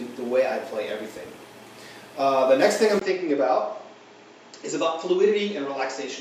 the way I play everything. Uh, the next thing I'm thinking about is about fluidity and relaxation